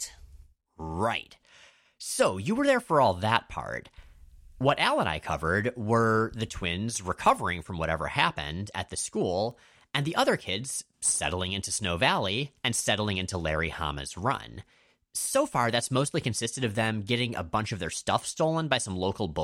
Right. So you were there for all that part. What Al and I covered were the twins recovering from whatever happened at the school, and the other kids settling into Snow Valley and settling into Larry Hama's run. So far, that's mostly consisted of them getting a bunch of their stuff stolen by some local